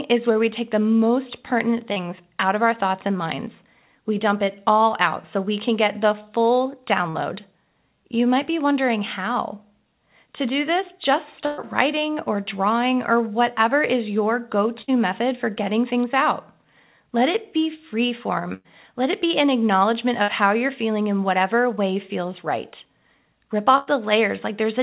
is where we take the most pertinent things out of our thoughts and minds. We dump it all out so we can get the full download. You might be wondering how. To do this, just start writing or drawing or whatever is your go to method for getting things out. Let it be free form. Let it be an acknowledgement of how you're feeling in whatever way feels right. Rip off the layers like there's a